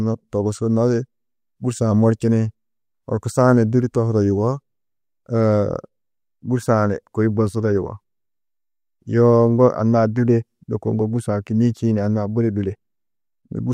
togusunodi, gûrs-ã morčini, horkusu-ã ni dûli tohudo yugó, gûrs-ã ni kôi bozudo yugó, yoo ŋgo anna-ã dûle, lôko ŋgo gûrs-ã kînniĩ čîĩ ni anna-ã budi dûle,